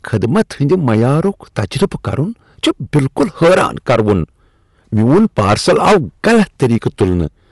خدمت ہٕندِ معیارک تجربہٕ کرن چھ بالکل حیران کروُن۔ میون پارسل آو غلط طریقہٕ تُلنہٕ